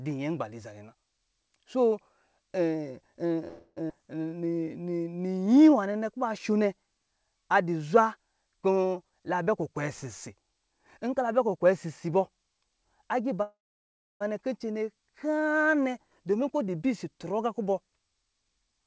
di nyɛ ngbaliza nɛ na. Soo ni ni ni nyi nwanɛ nɛ kɔ̄ ba sho nɛ, a di zwa kɔ̄ la bɛ kulkwe si si. Nkɔ̄ la bɛ kukwe si si bɔ, agiibanɛ kin tsene kaan nɛ, dɔmin kɔ̄ di bi si trɔɔ gakubɔ,